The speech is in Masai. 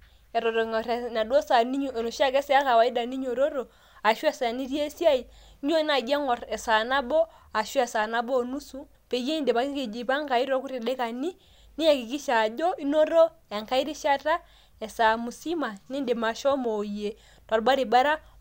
atan engor enaduo saa ekaiwaida ninyototoki esiiai inyo nai engor esaa nabo arashu engor nabo onusu peyie enjipangai torkuti daikani niyakikisha ajo inoto enaki rishata esaa musima niidim ashomoyie tolbaribara